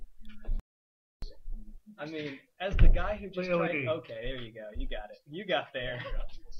I mean, as the guy who just tried, okay, there you go, you got it, you got there,